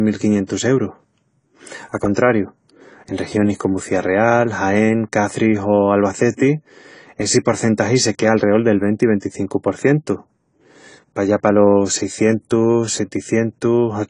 mil quiñentus eurus. A contrariu, en regionis comu Ciá Real, Jaén, Caçris o Albaceti, essi porcentagi se quea alreol del venti-venticincu por cientu, pallá palos seicientus, seticientus,